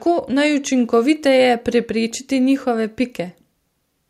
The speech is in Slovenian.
najučinkoviteje preprečiti njihove pike?